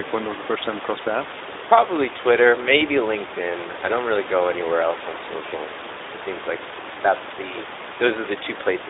when was the first time we crossed paths? Probably Twitter, maybe LinkedIn. I don't really go anywhere else on social. It seems like that's the those are the two places